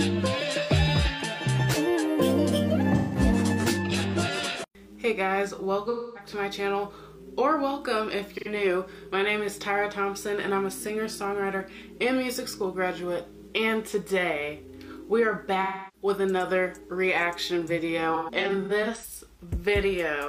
Hey guys, welcome to my channel or welcome if new. My name is Tyra Thompson and I'm a singer, songwriter, and music school graduate. And today we are back with another reaction video and this video